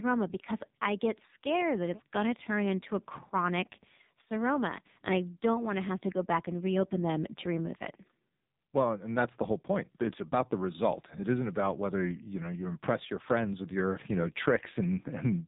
seroma because I get scared that it's going to turn into a chronic seroma and I don't want to have to go back and reopen them to remove it. Well, and that's the whole point. It's about the result. It isn't about whether you know you impress your friends with your you know tricks and and